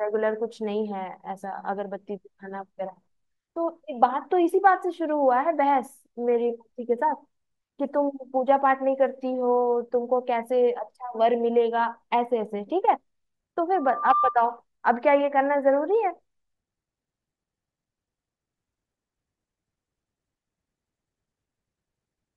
regular कुछ नहीं है ऐसा अगरबत्ती दिखाना वगैरह तो बात तो इसी बात से शुरू हुआ है बहस मेरी मौसी के साथ कि तुम पूजा पाठ नहीं करती हो तुमको कैसे अच्छा वर मिलेगा ऐसे ऐसे ठीक है तो फिर ब, आप बताओ अब क्या ये करना जरूरी है